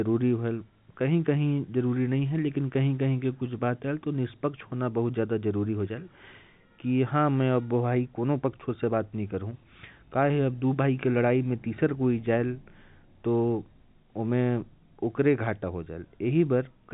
जब दो भाई की लड़ाई होती है, तो तीसरे आदमी के बोलने से उनका नुकसान होता है। और सब जगह निष्पक्ष नहीं रहना चाहिए, कहीं-कहीं अपनी